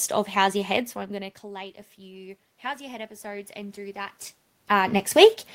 of How's Your Head. So I'm going to collate a few How's Your Head episodes and do that uh, next week.